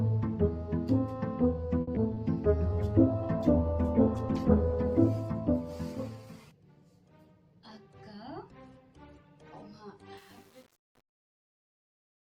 thank you